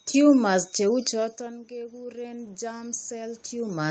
Tumors che uu choton ke kuren germ cell tumors.